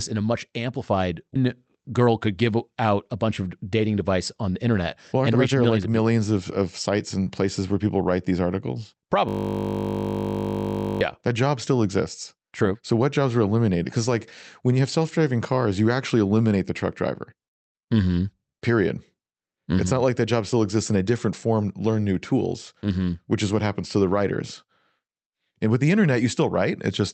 in a much amplified one girl could give out a bunch of dating advice on the internet. Well, and there like millions of, of sites and places where people write these articles? Probably. Yeah. That job still exists. True. So what jobs were eliminated? Because like when you have self-driving cars, you actually eliminate the truck driver. Mm-hmm. Period. Mm-hmm. It's not like that job still exists in a different form. Learn new tools, mm-hmm. which is what happens to the writers. And with the internet, you still write. It's just